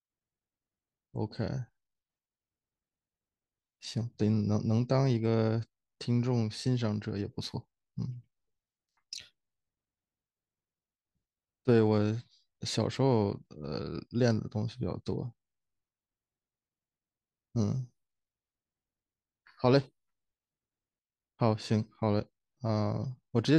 OK，行，得能能当一个听众欣赏者也不错，嗯。对，我小时候呃练的东西比较多。嗯，好嘞，好，行，好嘞，啊、我直接